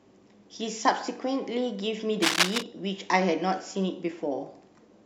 he subsequently gave me the deed which I had not seen it before